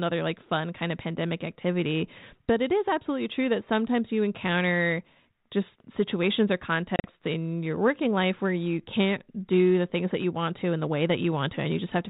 another like fun kind of pandemic activity but it is absolutely true that sometimes you encounter just situations or contexts in your working life where you can't do the things that you want to in the way that you want to and you just have to